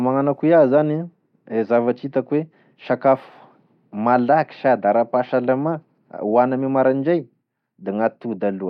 Magnano akoia zany e zavatry hitako hoe sakafo malaky sady ara-pahasalama hohanigny ame maraindray de gn'atody aloa